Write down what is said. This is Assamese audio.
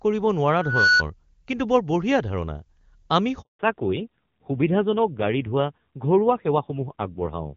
কৰিব নোৱাৰা ধৰণৰ কিন্তু বৰ বঢ়িয়া ধাৰণা! আমি সঁচাকৈ সুবিধাজনক গাড়ী ধোৱা ঘৰুৱা সেৱাসমূহ আগবঢ়াওঁ।